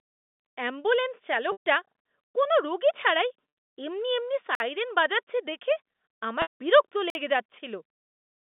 Ambulance চালকটা কোনও রোগী ছাড়াই এমনি এমনি সাইরেন বাজাচ্ছে দেখে আমার বিরক্ত লেগে যাচ্ছিল।